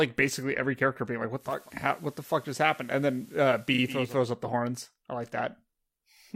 like basically every character being like, "What the fuck? what the fuck just happened?" And then uh, B throws up the horns. I like that.